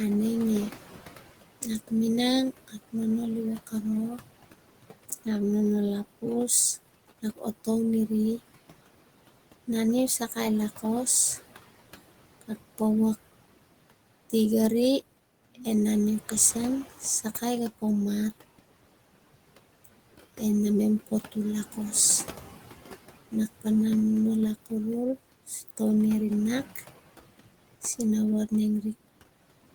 Aneng e nak minang nonol i veko ro nak nonol apus nak otoini ri naniu sakai kos ga powak tigari e naniu kisang sakai ga po mat enamem potul lakos nak pona nol a kural touni kak nak siric wo rik